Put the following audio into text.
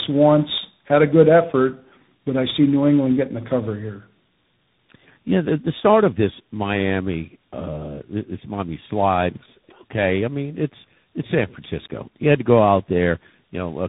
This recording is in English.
once. Had a good effort, but I see New England getting the cover here. Yeah, the, the start of this Miami, uh, this Miami slide, was, okay. I mean, it's it's San Francisco. You had to go out there, you know, uh,